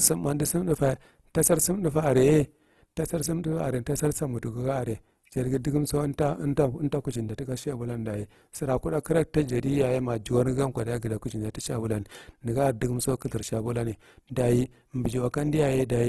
sum thusorthfa tasar sum thufer are tasar sumthirfare tasar samogu are jarghi dugan so umda kuchingda tishabinlan sir kukuram ta ja diya ma ja ja jagan ko diya guta kuchinda tisubuluwan lega are dugun sa kuthungth shabulan daye bejiukomohiyaye